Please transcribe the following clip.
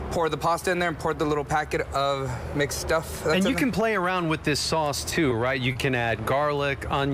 Pour the pasta in there and pour the little packet of mixed stuff. That's and you can play around with this sauce too, right? You can add garlic,